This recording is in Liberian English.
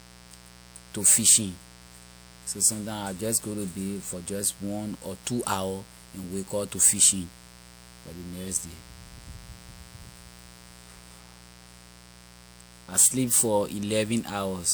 to fishing so sometime I just bay for just one or two hour and wake up to fishing for ley next day. I sleep for eleven hours.